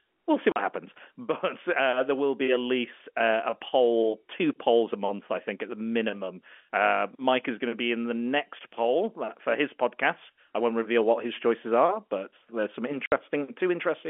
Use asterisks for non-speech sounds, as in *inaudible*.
we'll see what happens. *laughs* But uh, there will be at least uh, a poll, two polls a month, I think, at the minimum. Uh, Mike is going to be in the next poll for his podcast. I won't reveal what his choices are, but there's some interesting, two interesting